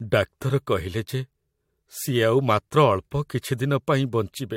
ଡାକ୍ତର କହିଲେ ଯେ ସିଏ ଆଉ ମାତ୍ର ଅଳ୍ପ କିଛି ଦିନ ପାଇଁ ବଞ୍ଚିବେ ।